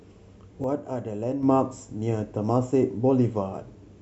what are the landmarks near Temasek Boulevard